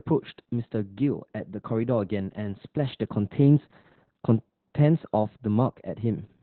approached Mister Gill at the corridor again and splashed the contents contents of the mug at him